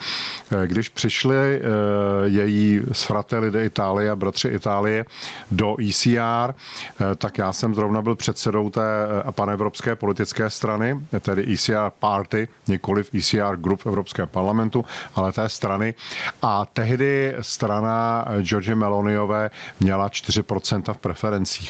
Když přišli její sfrateli de Itálie a bratři Itálie do ECR, Eh, tak já jsem zrovna byl předsedou té eh, panevropské politické strany, tedy ECR Party, nikoli v e ECR Group v Evropském parlamentu, ale té strany. A tehdy strana eh, George Meloniové měla 4% v preferencích.